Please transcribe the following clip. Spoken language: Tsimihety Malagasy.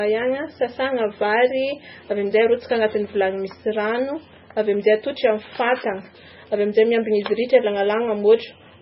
maiagna sasagna vary avy amin-jay arotsaka anatin'ny vilany misy rano avy amin-jay atotry am'fatagna avy amin-jay miambina izy ritra alanalana môtro